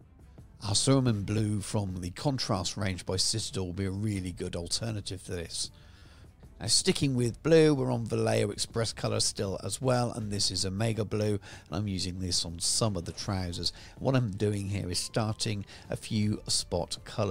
Our in Blue from the Contrast range by Citadel will be a really good alternative to this. Now, sticking with blue, we're on Vallejo Express colour still as well, and this is Omega Blue, and I'm using this on some of the trousers. What I'm doing here is starting a few spot colours.